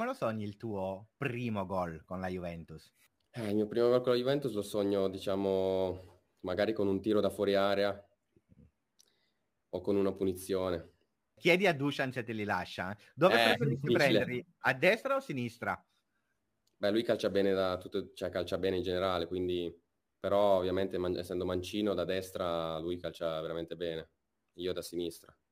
lo sogni il tuo primo gol con la Juventus? Eh, il mio primo gol con la Juventus lo sogno, diciamo, magari con un tiro da fuori area o con una punizione. Chiedi a Dusan se te li lascia. Eh. Dove eh, preferisci prenderli? A destra o a sinistra? Beh, lui calcia bene da tutto, cioè calcia bene in generale, quindi però ovviamente man- essendo mancino da destra lui calcia veramente bene. Io da sinistra.